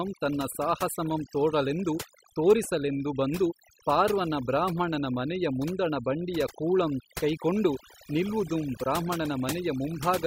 ತನ್ನ ಸಾಹಸಮಂ ತೋಱಲೆಂದು ತೋರಿಸಲೆಂದು ಬಂದು ಪಾರ್ವನ ಬ್ರಾಹ್ಮಣನ ಮನೆಯ ಮುಂದಣ ಬಂಡಿಯ ಕೂೞಂ ಕೆಯ್ಕೊಂಡು ನಿಲ್ವುದುಂ ಬ್ರಾಹ್ಮಣನ ಮನೆಯ ಮುಂಭಾಗದಲ್ಲಿದ್ದ